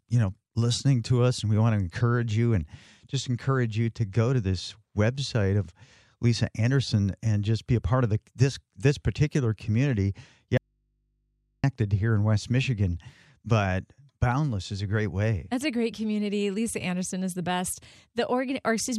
you know, listening to us. And we want to encourage you and just encourage you to go to this website of Lisa Anderson and just be a part of the, this this particular community. Yeah, connected here in West Michigan, but Boundless is a great way. That's a great community. Lisa Anderson is the best. The organ or excuse